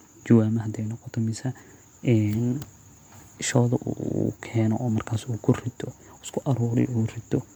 jawaamo hade noqoto mise een shoodo uu keeno oo markas uu kurido usku aruuriyo uu rido